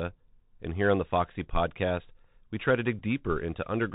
And here on the Foxy Podcast, we try to dig deeper into underground